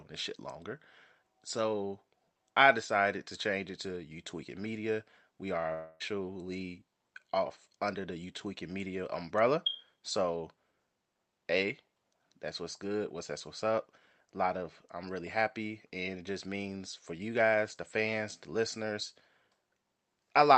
doing this shit longer. So I decided to change it to You Tweak Media. We are officially off under the You Tweak Media umbrella. So, A, that's what's good. What's that's what's up. A lot of I'm really happy, and it just means for you guys, the fans, the listeners, a lot